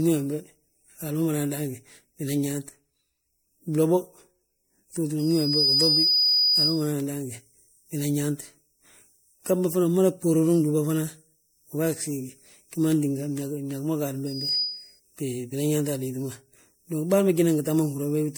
wi wembe, Haala ma madana daange, binan yaant, blobo ŧuutin wi wembe, uŧob wi, Haala ma madana daange, winan yaant; Gamba fana umada ɓurruna gdúba fana ugaa gsiigi. Wi ma tíngan bñeg ma ugaadim bembe, bina nyaanta a liiti ma. Bân bég gína ngi ta ma húri yaa, we